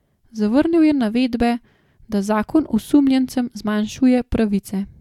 Zavrnil je navedbe, da zakon osumljencem zmanjšuje pravice.